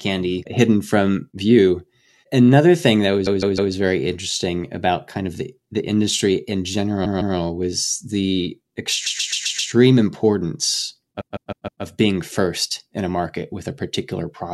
candy hidden from view another thing that was very interesting about kind of the, the industry in general was the extreme importance of being first in a market with a particular